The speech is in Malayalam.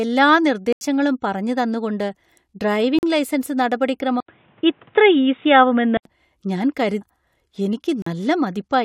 എല്ലാ നിർദ്ദേശങ്ങളും പറഞ്ഞു തന്നുകൊണ്ട് ഡ്രൈവിംഗ് ലൈസൻസ് നടപടിക്രമം ഇത്ര ഈസി ആവുമെന്ന് ഞാൻ കരുതിയിരുന്നില്ല. എനിക്ക് നല്ല മതിപ്പായി!